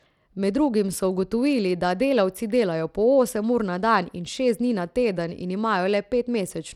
Med drugim so ugotovili, da delavci delajo po osem ur na dan in šest dni na teden in imajo le petmesečno